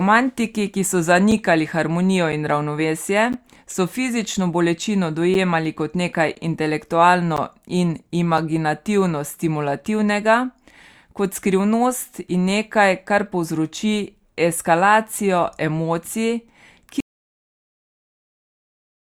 Romantiki, ki so zanikali harmonijo in ravnovesje, so fizično bolečino dojemali kot nekaj intelektualno in imaginativno stimulativnega, kot skrivnost in nekaj, kar povzroči eskalacijo emocij, ki